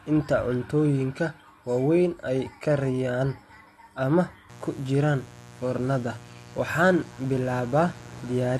Inta cuntooyinka waaweyn ay kariayaan ama ku jiraan foornada, waxaan bilaabaa diyaarinta